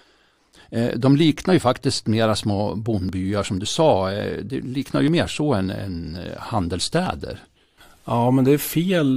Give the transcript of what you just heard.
Eh, de liknar ju faktiskt mera små bondbyar som du sa. Eh, det liknar ju mer så än, än eh, handelsstäder. Ja, men det är fel